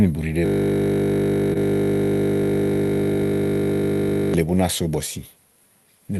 nì bùɖìɖe nélèe búnáa so bɔ̀sì